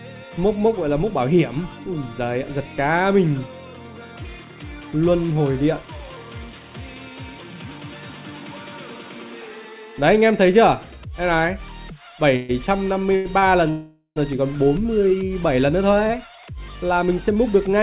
mốc mốc gọi là mốc bảo hiểm Ui giời giật cá mình luân hồi điện đấy anh em thấy chưa đây này 753 lần rồi chỉ còn 47 lần nữa thôi là mình sẽ múc được